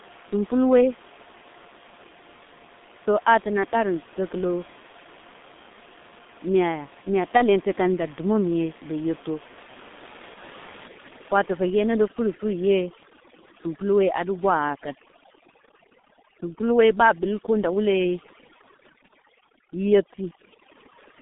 Sunpuluwe sǝ a ta ɗarǝn gǝ mya ɗa lyentǝ kan nda dɨmǝ miye dǝ rektǝ. Kwa-tǝfǝgye nǝ dǝ furi-furi 'ye sunpuluwe dɨ kwaha kan. Sunpuluwe ɓa ɓɨl kondo rekti.